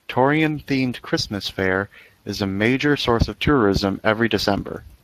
Victorian-themed Christmas Fayre is a major source of tourism every December.